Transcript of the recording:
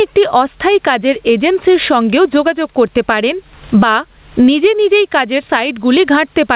একটি অস্থায়ী কাজের এজেন্সির সঙ্গেও যোগাযোগ করতে পারেন বা নিজে নিজেই কাজের সাইটগুলি ঘাঁটতে